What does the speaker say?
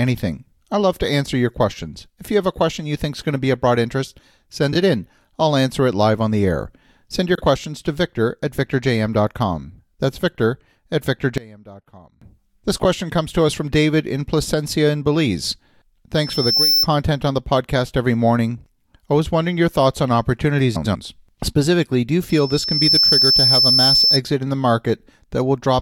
Anything. I love to answer your questions. If you have a question you think is going to be of broad interest, send it in. I'll answer it live on the air. Send your questions to victor at victorjm.com. That's victor at victorjm.com. This question comes to us from David in Placencia in Belize. Thanks for the great content on the podcast every morning. I was wondering your thoughts on opportunity zones. Specifically, do you feel this can be the trigger to have a mass exit in the market that will drop